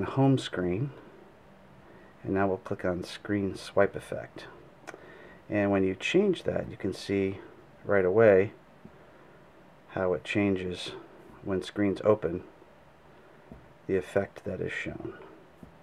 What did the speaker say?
Home Screen. And now we'll click on Screen Swipe Effect. And when you change that, you can see right away how it changes when screens open the effect that is shown.